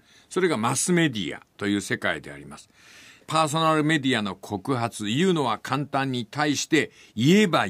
それがマスメディアという世界でありますパーソナルメディアの告発言うのは簡単に対して言えば